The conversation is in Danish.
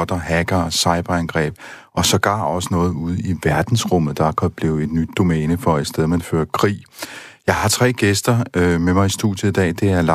hacker, cyberangreb, og sågar også noget ude i verdensrummet, der er blevet et nyt domæne for, i stedet man fører krig. Jeg har tre gæster øh, med mig i studiet i dag. Det er Lars